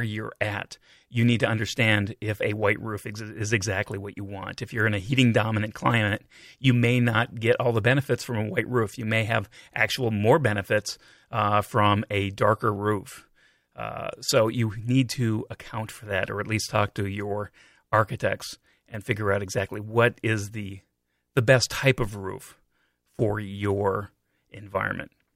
you're at you need to understand if a white roof ex- is exactly what you want if you're in a heating dominant climate you may not get all the benefits from a white roof you may have actual more benefits uh, from a darker roof uh, so you need to account for that or at least talk to your architects and figure out exactly what is the the best type of roof for your environment